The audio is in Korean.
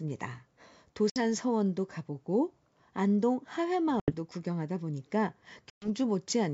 도산 서원도 가보고 안동 하회마을도 구경하다 보니까 경주 못지않게